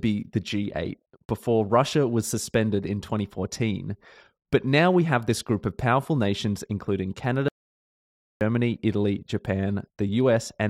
be the G8 before Russia was suspended in 2014. But now we have this group of powerful nations, including Canada, Germany, Italy, Japan, the US, and